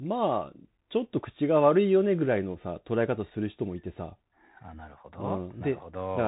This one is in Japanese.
まあ、ちょっと口が悪いよねぐらいのさ、捉え方する人もいてさ。あ、なるほど。うん、で、だか